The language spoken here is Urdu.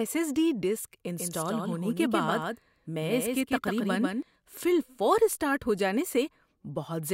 S S D disk install ہونے کے بعد میں اس کے تقریباً فی الفور سٹارٹ ہو جانے سے بہت